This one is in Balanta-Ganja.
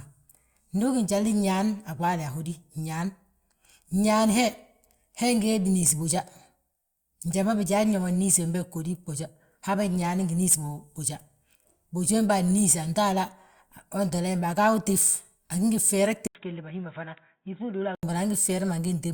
Ndu ngi njali ñaal a ɓaale, a hódi, ñaal, ñaal he, he ngi yaa ye biniisi boja. Njali ma bijaa nyo niis bembe ghódi gboja, habe ñaali ngi niisi mo boja. Boji wembe anniisi anto hala, wétele wembe aga wi tif agí ngi bfeere, gtif gilli ma hi ma fana. Yíŧi uduulu agíw bari agí ngi bfere gtif gilli